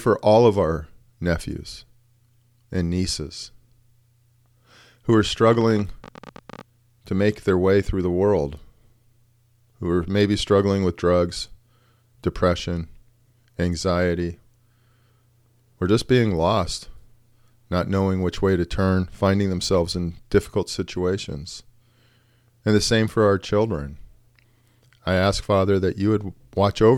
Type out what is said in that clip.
for all of our nephews and nieces who are struggling to make their way through the world, who are maybe struggling with drugs, depression, anxiety, or just being lost, not knowing which way to turn, finding themselves in difficult situations. And the same for our children. I ask, Father, that you would watch over